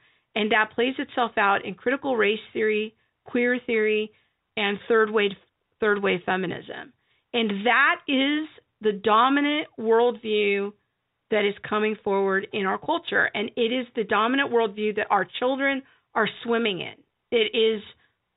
And that plays itself out in critical race theory, queer theory, and third wave third wave feminism. And that is the dominant worldview that is coming forward in our culture. And it is the dominant worldview that our children are swimming in. It is